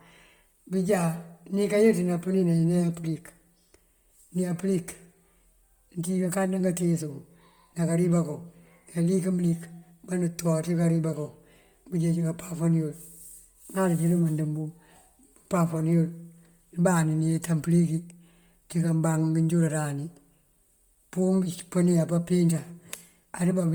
bëjá nikayëţ napëni naye nayá pëlik nayá pëlik nëţíj kakandan katíis kuŋ ná kariba kuŋ nayá lik mëlik banëţo ţí kariba kuŋ bëjeej kapafan nul. Ŋal díţ mandëmbu bëpafan nul nëbandi nëyetan pëliki ţí kambaŋ ngëjurarani. Pum bí pëni apá píinţan adubá